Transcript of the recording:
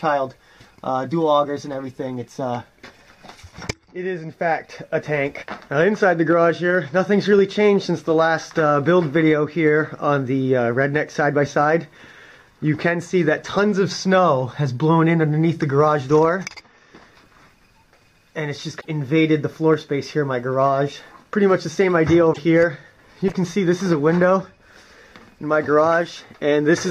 child. Uh, dual augers and everything. It's uh, It is in fact a tank. Now inside the garage here, nothing's really changed since the last uh, build video here on the uh, Redneck side-by-side. -side. You can see that tons of snow has blown in underneath the garage door. And it's just invaded the floor space here in my garage. Pretty much the same idea over here you can see this is a window in my garage and this is